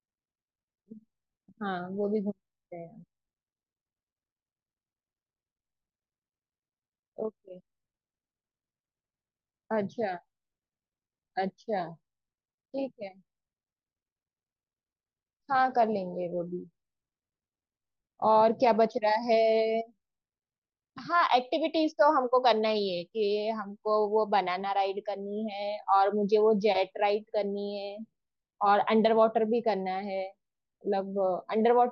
हाँ वो भी घूम सकते हैं ओके अच्छा अच्छा ठीक है हाँ कर लेंगे वो भी और क्या बच रहा है हाँ एक्टिविटीज तो हमको करना ही है कि हमको वो बनाना राइड करनी है और मुझे वो जेट राइड करनी है और अंडर वाटर भी करना है मतलब अंडर